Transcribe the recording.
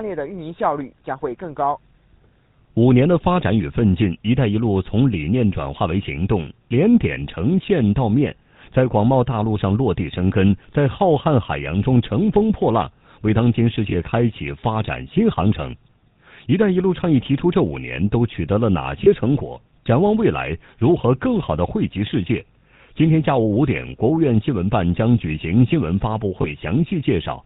列的运营效率将会更高。五年的发展与奋进，“一带一路”从理念转化为行动，连点成线到面，在广袤大陆上落地生根，在浩瀚海洋中乘风破浪，为当今世界开启发展新航程。“一带一路”倡议提出这五年都取得了哪些成果？展望未来，如何更好的惠及世界？今天下午五点，国务院新闻办将举行新闻发布会，详细介绍。